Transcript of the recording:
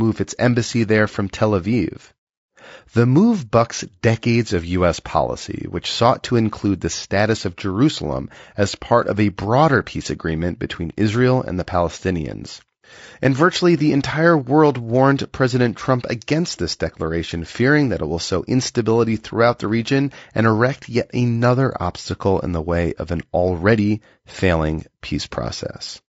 move its embassy there from Tel Aviv. The move bucks decades of U.S. policy, which sought to include the status of Jerusalem as part of a broader peace agreement between Israel and the Palestinians. And virtually the entire world warned President Trump against this declaration, fearing that it will sow instability throughout the region and erect yet another obstacle in the way of an already failing peace process.